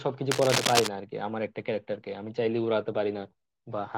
সবকিছু করাতে পারি না আর কি আমার একটা ক্যারেক্টারকে আমি চাইলে উড়াতে পারি না বা